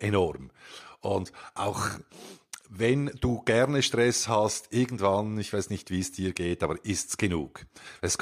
enorm. Und auch wenn du gerne Stress hast, irgendwann, ich weiß nicht, wie es dir geht, aber ist's genug. Es